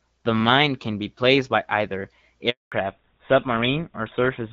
The mine can be placed by either aircraft, submarine or surface